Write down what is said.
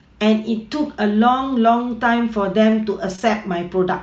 and it look a long long time for them to accept my product